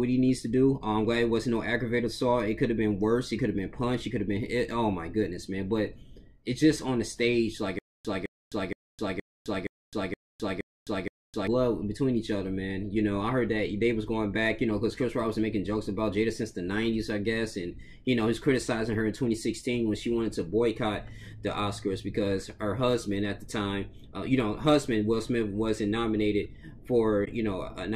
what he needs to do. Uh, I'm glad it wasn't no aggravated assault. It could have been worse. He could have been punched. He could have been hit. Oh my goodness, man! But it's just on the stage, like in blood between each other, man. You know, I heard that they was going back, you know, because Chris Rock was making jokes about Jada since the 90s, I guess. And, you know, he's criticizing her in 2016 when she wanted to boycott the Oscars because her husband at the time, uh, you know, husband, Will Smith, wasn't nominated for, you know, an